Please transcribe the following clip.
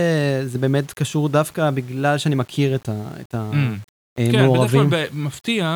שזה באמת קשור דווקא בגלל שאני מכיר את המעורבים. Mm. כן, בדרך כלל מפתיע.